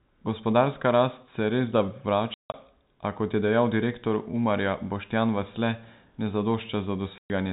Gospodarska rast se resda vrača, a, kot je dejal direktor Umarja Boštjan Vasle, ne zadošča za doseganje